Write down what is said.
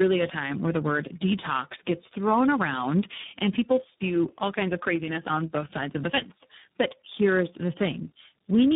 really a time where the word detox gets thrown around and people spew all kinds of craziness on both sides of the fence. But here's the thing we